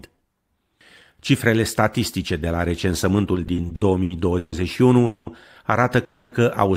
Cifrele statistice de la recensământul din 2021 arată că